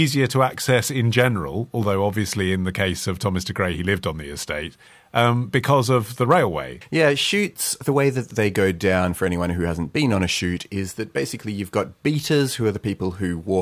easier to access in general, although obviously in the case of Thomas de Grey, he lived on the estate. Um, because of the railway. Yeah, shoots, the way that they go down for anyone who hasn't been on a shoot is that basically you've got beaters, who are the people who walk